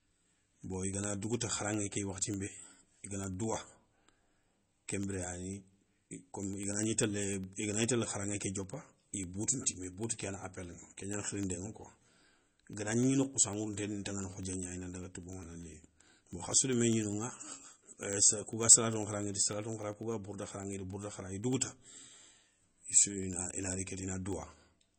bon i gana dougouta kharaŋé ké wakhatin bé, i gana douwa ken biré yani komi i gana gni télé i ga na gni télé kharaŋé ké diopa i boutou ntimi, boutou ké yani appeliŋa ké gnani khirindé ŋa kouwa. Ganagni nokhoussou a ŋourounté ntaŋana khodié gna, nan daga tougou. Bon khassou da mé gni noŋa kou ga salatou nkharaŋa i da salatou nkhara kou ga bourda kharaŋa i da bourda khara i dougouta, issou ina ina ri kéta ina douwa